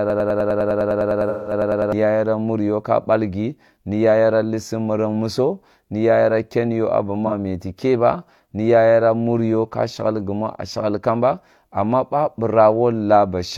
niya yana mur yo ka balgi niya yara mur yo ka balgi, niya yara lissi mereng muso niya yara keni yo a bmi a mete ke ba nita yara muryo ka shegligimu a sheghi kamba amma ba bira woo laa ba